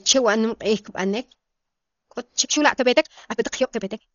chewa' nemq'iij kib'anek k'o tichek xula' kepetek aj pitaq juyob' kepetek